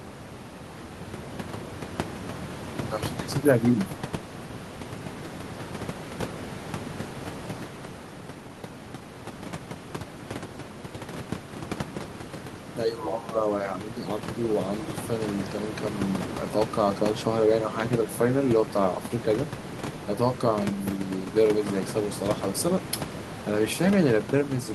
انت عشان حسين لبيب ايوه هو عنده عنده عنده الفاينل كمان كام اتوقع كمان شهر باين او حاجه كده الفاينل اللي هو بتاع افريقيا ده اتوقع ان البيراميدز هيكسبه الصراحه بس انا مش فاهم يعني بيراميدز